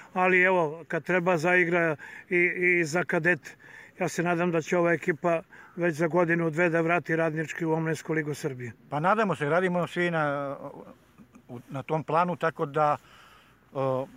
ali evo, kad treba zaigra i, i za kadet, ja se nadam da će ova ekipa već za godinu, dve da vrati radnički u Omlensku ligu Srbije. Pa nadamo se, radimo svi na, na tom planu, tako da o,